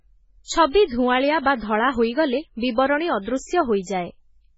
ଛବି ଧୂଆଁଳିଆ ବା ଧଳା ହୋଇଗଲେ, ବିବରଣୀ ଅଦୃଶ୍ୟ ହୋଇଯାଏ ।